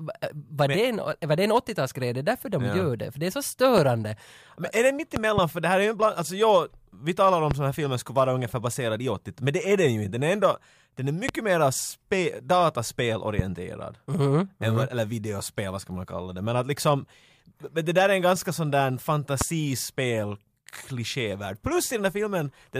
var, men, det en, var det en 80-talsgrej? Det är därför de ja. gör det, för det är så störande. Men är det mitt emellan? För det här är ju ibland, alltså jag, vi talar om sådana här filmer skulle vara ungefär baserad i 80 men det är den ju inte. Den är ändå, den är mycket mer spe, dataspelorienterad. Mm-hmm. Mm-hmm. eller videospel, vad ska man kalla det. Men att liksom, det där är en ganska sån där fantasispel klichévärld. Plus i den här filmen, det